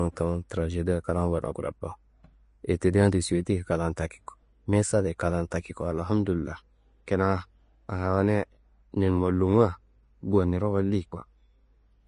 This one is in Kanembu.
tamo trajedia klan gonu kidako, etidia de suweto klan taki ko, me salle klan taki ko, Alhamdullayi. Kina awonia ninmallumwa goniro walli ko,